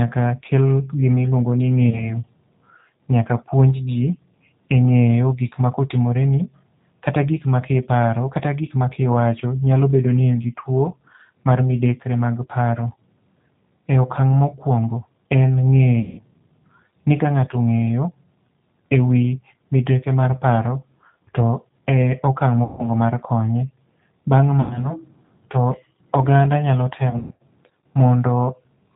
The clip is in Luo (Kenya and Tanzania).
nyaka kel gimi luongo ni ngéyo. Nyaka puonj ji e ngéyo gik ma kotimore ni, kata gik ma kiparo, kata gik ma kiwacho, nyalo bedo ni in gi two mar midekre mag paro. E okang' mokwingo en ngéyo, ni kangáto ongéyo e wi midekre mar paro, e okang' mokwongo mar konye. Bang' to oganda nyalo temo mondo